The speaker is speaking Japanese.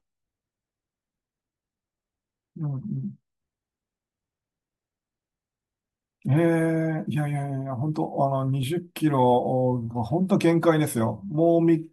うんうん、ええいやいやいやいや、本当あの、20キロが本当限界ですよ。もう3